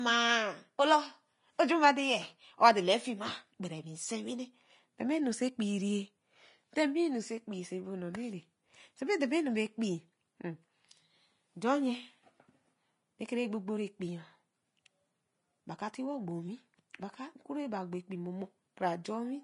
amai. oju modea oo afiema borai nsewine. Damainu sey kpiri yee. damanu say ekpee sai abo nonee. saibae damainu bae ekpee. a joh nye ra kekere ogbobori ekpee yan ba ka tinwo gbo owin. keri ba ogbo ekpee momo kra ja owin